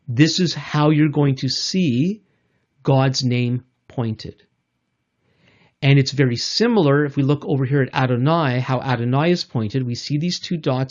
this is how you're going to see God's name pointed. And it's very similar if we look over here at Adonai, how Adonai is pointed. We see these two dots,